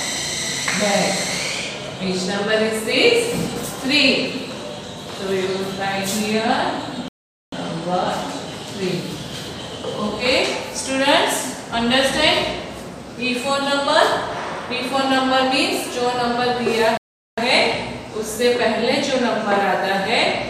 back. Which number is this? Three. So you write here number three. Okay, students, understand? four number? four number means जो number दिया है उससे पहले जो number आता है